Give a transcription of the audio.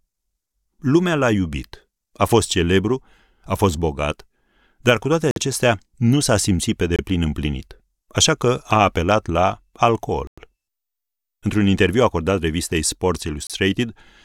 Lumea l-a iubit, a fost celebru, a fost bogat, dar cu toate acestea nu s-a simțit pe deplin împlinit așa că a apelat la alcool. Într-un interviu acordat revistei Sports Illustrated,